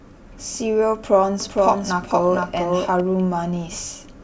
Cereal Prawns Pork Knuckle and Harum Manis